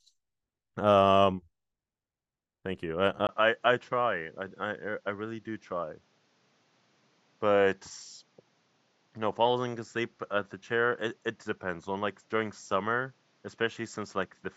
um, thank you. I I I try. I I I really do try, but you know, falling asleep at the chair. It it depends on like during summer, especially since like the